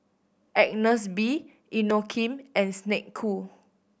Agnes B Inokim and Snek Ku